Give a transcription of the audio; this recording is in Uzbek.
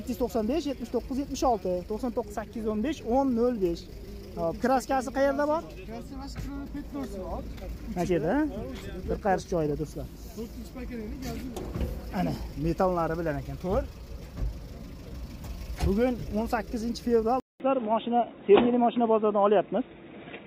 yetti yuz to'qson besh yetmish to'qqiz yetmish olti to'qson to'qqiz sakkiz yuz o'n besh o'n nol besh hop kraskasi qayerda bor mana shu yerda bir qarshi joyida do'stlar to'rtinchi pakerini ana metallari bilan ekan to'r bugun o'n sakkizinchi fevral do'stlar moshina sergeli moshina bozoridan olyapmiz